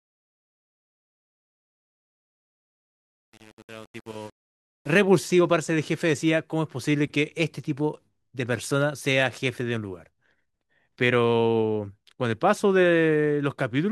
encontraba un tipo muy desagradable, eh, muy desubicado. Sí, yo lo encontraba un tipo repulsivo para ser el jefe. Decía, ¿cómo es posible que este tipo de persona sea jefe de un lugar? Pero con el paso de los capítulos,